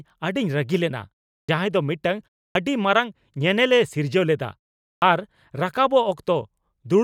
ᱟᱹᱰᱤᱧ ᱨᱟᱹᱜᱤ ᱞᱮᱱᱟ ᱡᱟᱦᱟᱸᱭ ᱫᱚ ᱢᱤᱫᱴᱟᱝ ᱟᱹᱰᱤ ᱢᱟᱨᱟᱝ ᱧᱮᱱᱮᱞᱮ ᱥᱤᱨᱡᱟᱹᱣ ᱞᱮᱫᱟ ᱟᱨ ᱨᱟᱠᱟᱵᱚᱜ ᱚᱠᱛᱚ